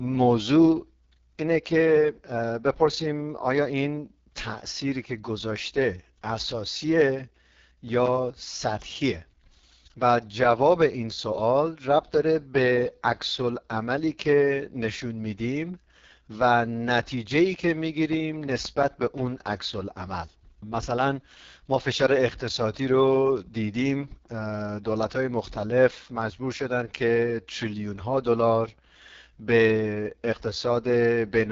موضوع اینه که بپرسیم آیا این تأثیری که گذاشته اساسیه یا سطحیه و جواب این سوال ربط داره به عکس عملی که نشون میدیم و نتیجه ای که میگیریم نسبت به اون عکس عمل مثلا ما فشار اقتصادی رو دیدیم دولت های مختلف مجبور شدن که تریلیون ها دلار به اقتصاد بین